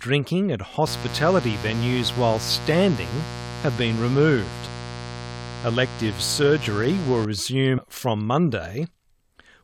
drinking at hospitality venues while standing have been removed. Elective surgery will resume from Monday,